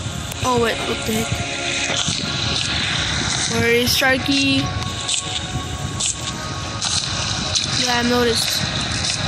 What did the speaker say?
Oh, wait. What the heck? Where is Sharky? Yeah, I noticed.